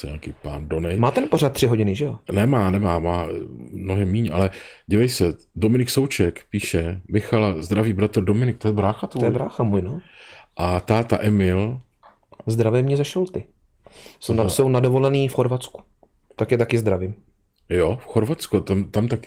nějaký pán Donej. Má ten pořád tři hodiny, že jo? Nemá, nemá, má mnohem míň, ale dívej se, Dominik Souček píše, Michala, zdravý bratr Dominik, to je brácha tvůj. To je brácha můj, no. A táta Emil. Zdraví mě ze Šolty. Jsou na, jsou na dovolený v Chorvatsku. Tak je taky zdravím. Jo, v Chorvatsku, tam, tam taky